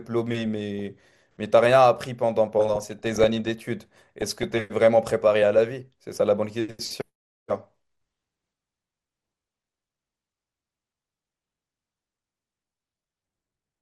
diplômé, mais, mais t'as rien appris pendant, pendant ces- tes années d'études, est-ce que tu es vraiment préparé à la vie? C'est ça la bonne question.